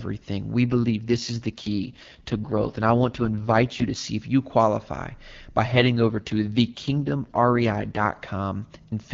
everything. We believe this is the key to growth. And I want to invite you to see if you qualify by heading over to thekingdomrei.com and